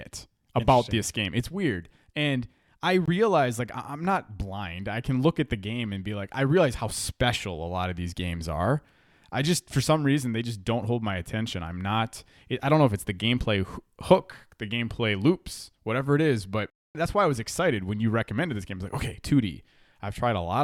get about this game. It's weird. And I realize like I'm not blind. I can look at the game and be like, I realize how special a lot of these games are. I just for some reason they just don't hold my attention. I'm not. I don't know if it's the gameplay hook, the gameplay loops, whatever it is, but that's why I was excited when you recommended this game. I was like, okay, 2D. I've tried a lot